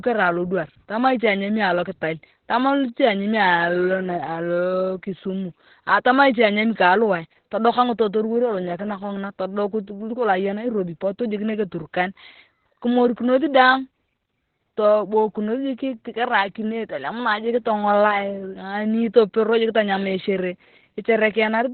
karai a lodwar tama iche anyami alokital tama anyami kaluwae todaka ngitunga toliwor elunyakina kongina todukut teni lukulong aya nairobi potu jik neke turkan kumorikinoth daang kiboikinos jik kerai akine tolemunae jik tongalae nyanei jik toporo tonyemae esherehe ishereanarete